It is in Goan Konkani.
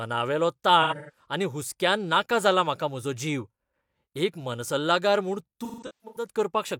मनावेलो ताण आनी हुस्क्यान नाका जाला म्हाका म्हाजो जीव. एक मनसल्लागार म्हूण तूं तरी मदत करपाक